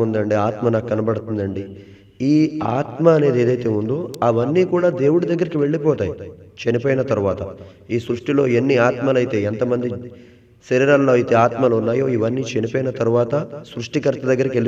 ఉందండి ఆత్మ నాకు కనబడుతుందండి ఈ ఆత్మ అనేది ఏదైతే ఉందో అవన్నీ కూడా దేవుడి దగ్గరికి వెళ్ళిపోతాయి చనిపోయిన తర్వాత ఈ సృష్టిలో ఎన్ని ఆత్మలైతే ఎంతమంది శరీరంలో అయితే ఆత్మలు ఉన్నాయో ఇవన్నీ చనిపోయిన తర్వాత సృష్టికర్త దగ్గరికి